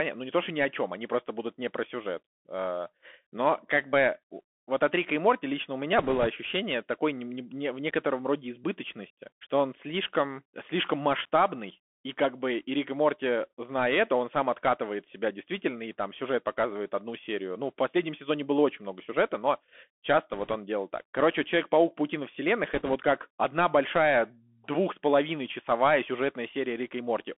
понятно. Ну, не то, что ни о чем, они просто будут не про сюжет. А, но, как бы, вот от Рика и Морти лично у меня было ощущение такой не, не, не, в некотором роде избыточности, что он слишком, слишком масштабный, и как бы и Рик и Морти, зная это, он сам откатывает себя действительно, и там сюжет показывает одну серию. Ну, в последнем сезоне было очень много сюжета, но часто вот он делал так. Короче, Человек-паук Паутина вселенных — это вот как одна большая двух с половиной часовая сюжетная серия Рика и Морти.